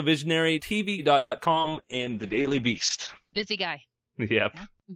TelevisionaryTV.com and The Daily Beast. Busy guy. Yep. Yeah.